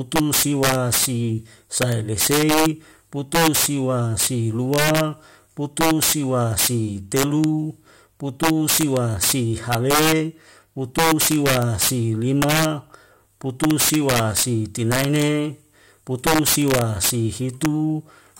putu siwa si sai lesei, putu siwa si lua, putu siwa si telu, putu siwa si hale, putu siwa si lima, putu siwa si tinaene, putu siwa si hitu,